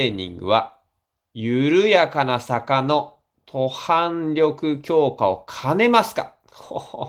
ーニングは、緩やかな坂の途半力強化を兼ねますかほほ